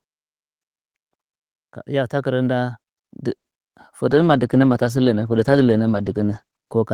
hɨya takɨrɚ nda ‘’gɚ fɚtɚ ma dɨ kɨnɚ matasɚ lɚnɚ fedɚ tadi lɚnɚ koka